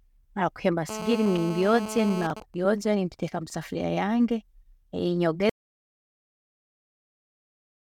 nimara kugihemba sigiri nimbyojya nimara kubyojya nimbiteeka musafuriya yange eyi nyogeze,